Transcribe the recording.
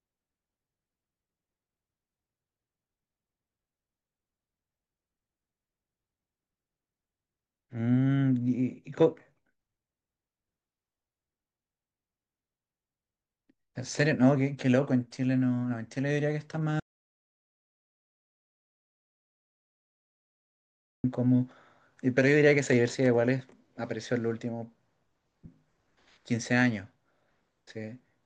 Mm, y- y co- en serio, no, qué, qué loco, en Chile no, no, en Chile diría que está más, en cómo, y- pero yo diría que esa diversidad igual es, apareció en los últimos 15 años. Sí.